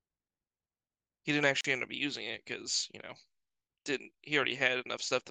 He didn't actually end up using it because, you know, didn't he already had enough stuff to